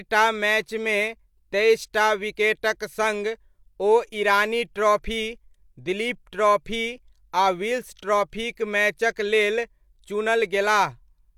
टा मैचमे तेइस टा विकेटक सङ्ग, ओ ईरानी ट्रॉफी, दिलीप ट्रॉफी आ विल्स ट्रॉफीक मैचक लेल चुनल गेलाह।